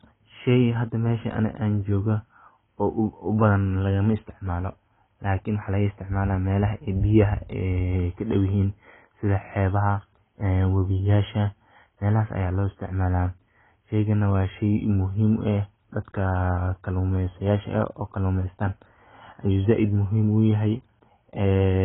hadda meesha aan joogo lagama isticmaalo, laakin maxaa laga isticmaalaa meelaha ay biyuhu ka da’ayaan sida xeebaha, webiyasha — meelahaas ayaa loo isticmaalaa. Shayganan waa shay muhiim ah, dadka kalluumeysatada oo kalluumeysanayaan ayuu si weyn muhiim ugu yahay.